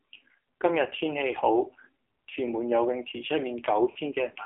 今日天氣好，屯門游泳池出面九千幾人排